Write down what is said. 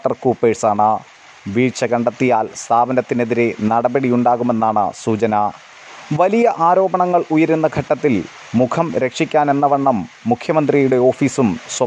water കൂപ്പേഴ്സാണ് വീഴ്ച കണ്ടെത്തിയാൽ സ്ഥാപനത്തിനെതിരെ നടപടിയുണ്ടാകുമെന്നാണ് സൂചന വലിയ ആരോപണങ്ങൾ ഉയരുന്ന ഘട്ടത്തിൽ മുഖം രക്ഷിക്കാനെന്നവണ്ണം മുഖ്യമന്ത്രിയുടെ ഓഫീസും